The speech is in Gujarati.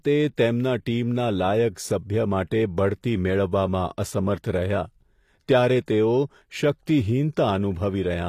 તે તેમના ટીમના લાયક સભ્ય માટે બઢતી મેળવવામાં અસમર્થ રહ્યાં, ત્યારે તેઓ શક્તિહીનતા અનુભવી રહ્યા